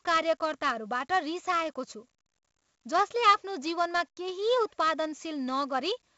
कार्यकर्ताहरूबाट रिसाएको छु जसले आफ्नो जीवनमा केही उत्पादनशील नगरी